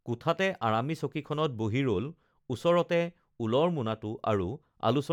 কোঠাতে আৰামী চকীখনত বহি ৰল ওচৰতে ঊলৰ মোনাটো আৰু আলোচনী